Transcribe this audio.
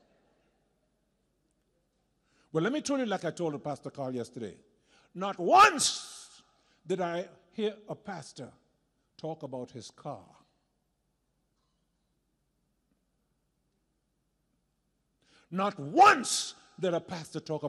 Well, let me tell you like I told Pastor Carl yesterday. Not once did I hear a pastor talk about his car. Not once did a pastor talk